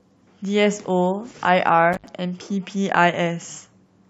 D S O I R and P P I S